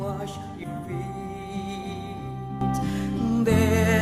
wash feet. This